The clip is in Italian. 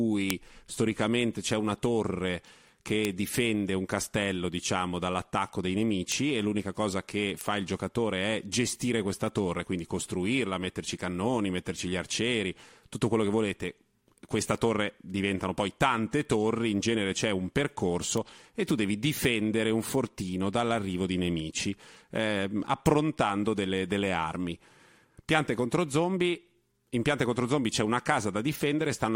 cui storicamente c'è una torre che difende un castello, diciamo, dall'attacco dei nemici e l'unica cosa che fa il giocatore è gestire questa torre, quindi costruirla, metterci cannoni, metterci gli arcieri, tutto quello che volete. Questa torre diventano poi tante torri, in genere c'è un percorso e tu devi difendere un fortino dall'arrivo di nemici, eh, approntando delle, delle armi. Piante contro zombie in Piante contro zombie c'è una casa da difendere, stanno